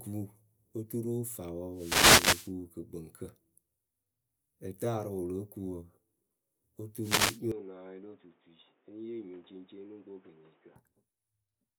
ku oturu faawǝ wɨ lǝ pǝ wɨ lo ku kɨkpɨŋkǝ, lɛtaarɨwǝ wɨ kuŋ wɨ, oturu nyo nuŋ awɛ lo otutui e nyɨ ŋ yee nyuŋceŋceŋ nɨ ŋ ko kɨnyɩɩkǝ.